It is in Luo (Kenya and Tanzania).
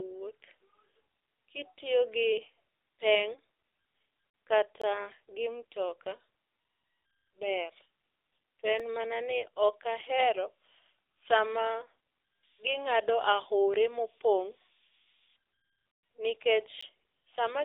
jowuoth kitiyo gi peng' kata gi mtoka ber. En mana ni ok ahero sama ging'ado aore mopong' nikech sama